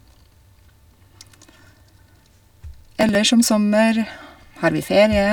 Ellers om sommer har vi ferie.